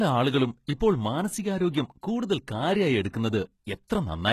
ആളുകളും ഇപ്പോൾ മാനസികാരോഗ്യം കൂടുതൽ കാര്യായി എടുക്കുന്നത് എത്ര നന്നായി!